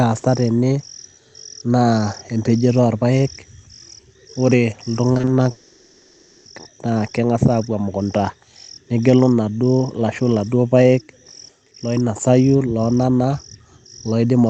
aasa tene, naa empejoto orpaek. Ore iltung'anak naa keng'asi apuo emukunda, negelu laduo ashu naduo paek oinasayu lonana, loidim